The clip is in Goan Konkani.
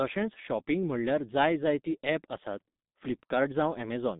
तशेंच शॉपिंग म्हणल्यार जाय जायतीं एप आसात, फिल्पकार्ट जावं ऍमजोन.